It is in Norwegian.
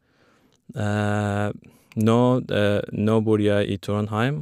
nå Nå bor jeg i Trondheim.